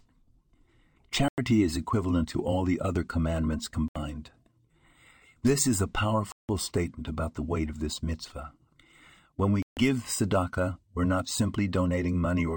Charity is equivalent to all the other commandments combined. This is a powerful statement about the weight of this mitzvah. When we give tzedakah, we're not simply donating money or